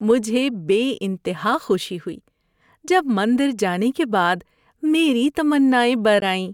مجھے بے انتہا خوشی ہوئی جب مندر جانے کے بعد میری تمنائیں بر آئیں۔